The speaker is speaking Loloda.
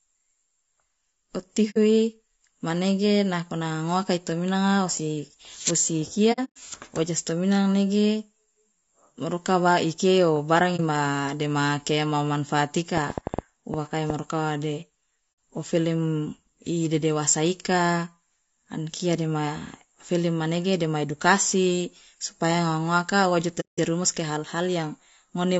o tv nako nanga ngoaka itominanga wosi wosi kia wojas tominanga nege maruka barang ima dema mamanfaat ika uwa ka maruka de ofelem dedewasa ika an kia felem manege dema edukasi supaya ngoa ngoaka uwa jo terjerumus ke hal- hal ngone yang